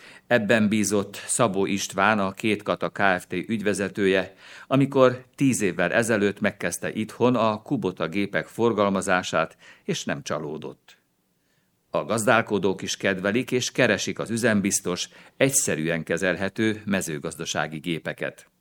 Ebben bízott Szabó István, a Két Kata Kft. ügyvezetője, amikor tíz évvel ezelőtt megkezdte itthon a Kubota gépek forgalmazását, és nem csalódott. A gazdálkodók is kedvelik és keresik az üzembiztos, egyszerűen kezelhető mezőgazdasági gépeket.